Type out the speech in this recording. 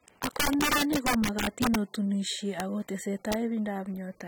Akwek neranik komagatin otinisie ak ketesetai ibindap nyo